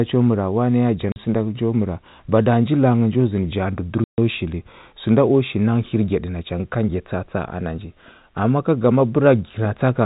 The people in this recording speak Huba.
cho məra, wane ya janə sə nda cho məra. Bada nji la a nghə njo zənə ja ndə dur no shili. Sənda o shili na nghə hirgyaɗi nacha ngə ka ngya tsa atsa a ana nji. Amma ka ngama bəra gira tsa ka